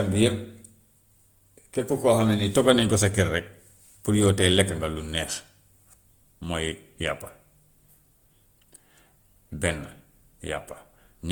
bi yëpp képp koo xam ne ni togg nañu ko sa kër rek pour yow tey lekk nga lu neex, mooy yàppa, benn yàppa.